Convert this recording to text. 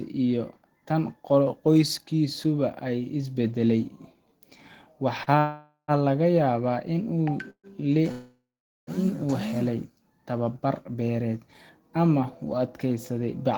iyo tan qoyskiisuba ay isbeddeshay. Waxaa laga yaabaa in uu helay tababar beereed, ama uu adeegsaday